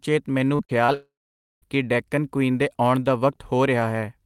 ਮੈਨੂੰ ਖਿਆਲ ਕਿ ਡੈਕੱਨ ਕਵੀਨ ਦੇ ਆਉਣ ਦਾ ਵਕਤ ਹੋ ਰਿਹਾ ਹੈ.